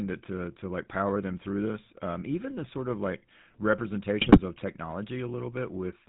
to, to, to like power them through this. Um, even the sort of like representations of technology a little bit with